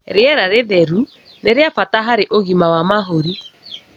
Rĩera rĩtheru nĩ rĩa bata harĩ ũgima wa mahũri